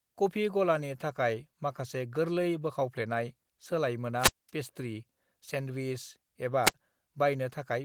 coffee गलानि थाखाय माखासे गोर्लै बोखावफ्लेनाय सोलायमोना पेस्ट्री, सैन्डविच एबा बायनो थाखाय